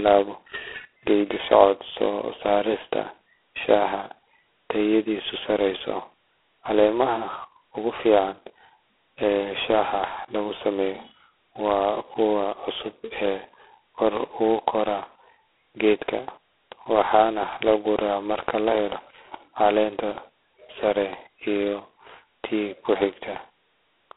bilaabo geeddi-socodka soo saarista shaaha tayadiisu sarreyso. Caleemaha ugu fiican ee shaaha lagu sameeyo waa kuwa cusub ee kor ugu kora geedka, waxaana la guraa marka la helo caleenta sare iyo tii ku xigtay.